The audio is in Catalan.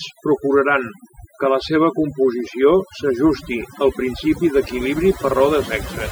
procuraran que la seua composició s'ajuste al principi d'equilibri per raó de sexe.